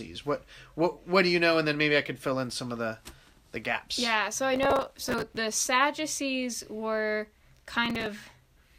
What what what do you know? And then maybe I could fill in some of the the gaps. Yeah. So I know. So the Sadducees were kind of.